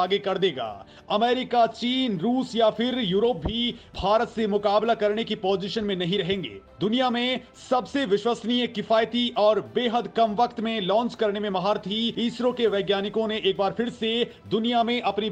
आगे कर देगा अमेरिका चीन रूस या फिर यूरोप भी भारत से मुकाबला करने की पोजीशन में नहीं रहेंगे दुनिया में सबसे विश्वसनीय किफायती और बेहद कम वक्त में लॉन्च करने में महारथी इसरो के वैज्ञानिकों ने एक बार फिर से दुनिया में अपनी